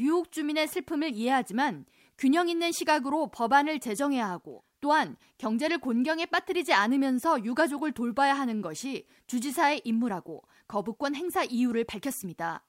뉴욕 주민의 슬픔을 이해하지만 균형 있는 시각으로 법안을 제정해야 하고 또한 경제를 곤경에 빠뜨리지 않으면서 유가족을 돌봐야 하는 것이 주지사의 임무라고 거부권 행사 이유를 밝혔습니다.